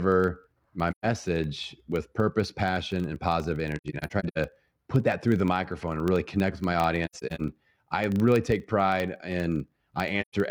deliver my message with purpose, passion, and positive energy. And I tried to put that through the microphone and really connect with my audience. And I really take pride in I answer